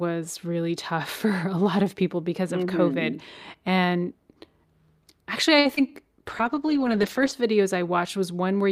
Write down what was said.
was really tough for a lot of people because of mm-hmm. covid and actually i think probably one of the first videos i watched was one where